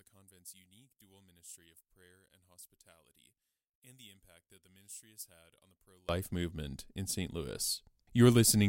the convent's unique dual ministry of prayer and hospitality and the impact that the ministry has had on the pro life movement in St. Louis. You're listening